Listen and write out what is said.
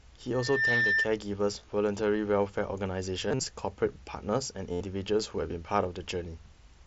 he also thanked the caregivers voluntary welfare organisations corporate partners and individuals who have been part of the journey